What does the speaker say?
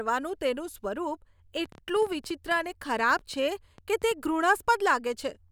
કરવાનું તેનું સ્વરૂપ એટલું વિચિત્ર અને ખરાબ છે કે તે ઘૃણાસ્પદ લાગે છે.